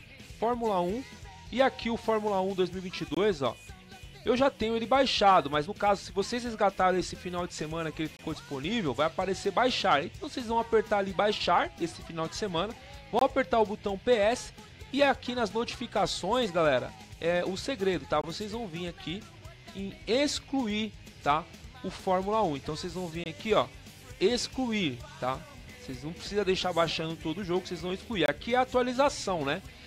Fórmula 1 e aqui o Fórmula 1 2022, ó. Eu já tenho ele baixado, mas no caso, se vocês resgatarem esse final de semana que ele ficou disponível, vai aparecer baixar. Então vocês vão apertar ali baixar esse final de semana, vão apertar o botão PS e aqui nas notificações, galera, é o segredo, tá? Vocês vão vir aqui em excluir, tá? O Fórmula 1. Então vocês vão vir aqui, ó, excluir, tá? Vocês não precisa deixar baixando todo o jogo, vocês vão excluir. Aqui é a atualização, né?